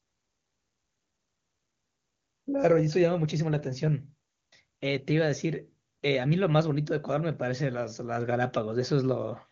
Claro, y eso llama muchísimo la atención. Eh, te iba a decir, eh, a mí lo más bonito de Ecuador me parece las, las Galápagos. Eso es lo,